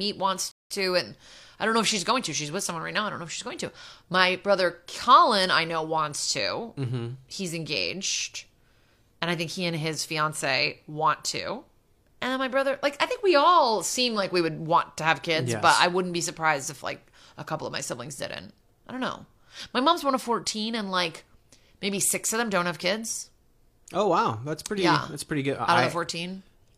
meet wants to and I don't know if she's going to. She's with someone right now. I don't know if she's going to. My brother Colin, I know, wants to. Mm-hmm. He's engaged. And I think he and his fiance want to. And my brother, like, I think we all seem like we would want to have kids, Yes. but I wouldn't be surprised if, like, a couple of my siblings didn't. I don't know. My mom's one of 14, and, like, maybe six of them don't have kids Oh wow, that's pretty. Yeah. That's pretty good. out of I, the 14.